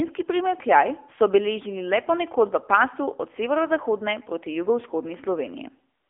primanjkljaj so beležili le ponekod v pasu od severozahodne proti jugovzhodni Sloveniji.